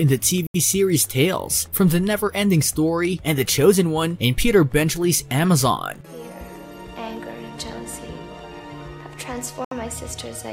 in the TV series Tales, From the Never Ending Story and The Chosen One in Peter Benchley's Amazon. Fear, anger, and jealousy transform my sister